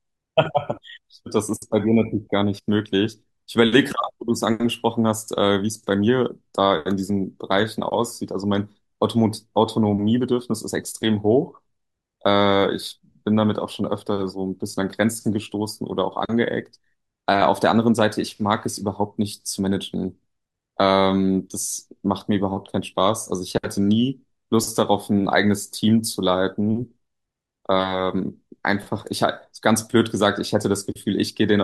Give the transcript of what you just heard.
Das ist bei dir natürlich gar nicht möglich. Ich überlege gerade, wo du es angesprochen hast, äh, wie es bei mir da in diesen Bereichen aussieht. Also mein Automo Autonomiebedürfnis ist extrem hoch. Äh, ich bin damit auch schon öfter so ein bisschen an Grenzen gestoßen oder auch angeeckt. Äh, auf der anderen Seite, ich mag es überhaupt nicht zu managen. Ähm, das macht mir überhaupt keinen Spaß. Also ich hätte nie Lust darauf, ein eigenes Team zu leiten. Ähm, einfach, ich hab- ganz blöd gesagt, ich hätte das Gefühl, ich gehe denen